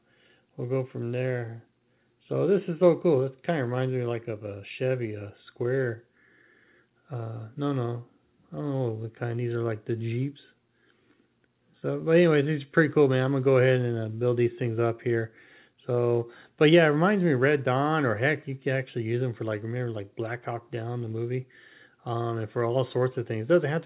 we'll go from there. So this is so cool. This kind of reminds me like of a Chevy, a square. Uh, no, no, I don't know what kind. These are like the Jeeps. So, but anyways, these are pretty cool, man. I'm gonna go ahead and uh, build these things up here. So, but yeah, it reminds me of Red Dawn, or heck, you can actually use them for like remember like Black Hawk Down, the movie, um, and for all sorts of things. It doesn't have to